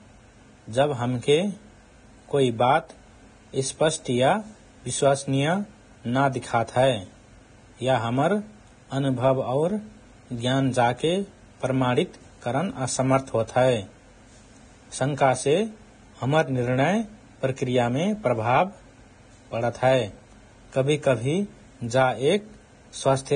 जब हमके कोइ बात स्पष्ट या विश्वसनीय ना दिखात हए या हमर अनुभव और ज्ञान जाके प्रमाणित करन असमर्थ होत हए । शङ्कासे हमर निर्णय प्रक्रियामे प्रभाव पडत हए । कभिकभि जा एक स्वास्थ्यकर